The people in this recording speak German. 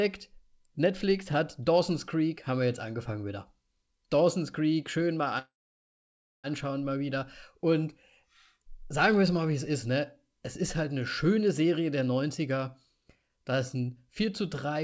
entdeckt, Netflix hat Dawson's Creek, haben wir jetzt angefangen wieder. Dawson's Creek, schön mal anschauen, mal wieder. Und sagen wir es mal, wie es ist, ne? Es ist halt eine schöne Serie der 90er. Da ist ein 4 zu 3